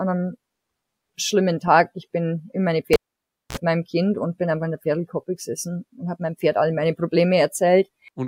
an einem schlimmen Tag. Ich bin in meine mit meinem Kind und bin einfach in der Pferdekoppel gesessen und habe meinem Pferd alle meine Probleme erzählt.